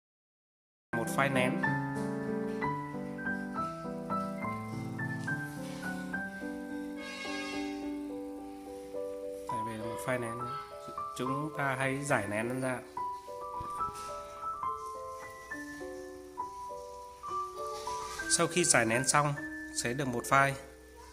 một file nén tải về là một file nén chúng ta hãy giải nén ra sau khi giải nén xong sẽ được một file